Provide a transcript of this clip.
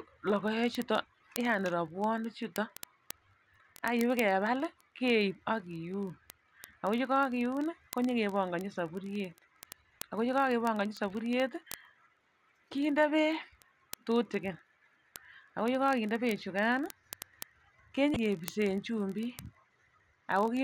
lokoek chuton yaani robwonik chuton apakebel keib inyo kiun ako yekokiuni inyokebongochi soburyet. Ako yekokebonkochi soburyet tii kinde beek tutukin ako yekokinde beek chukan nii kenyo kopisen chumbik ako kindo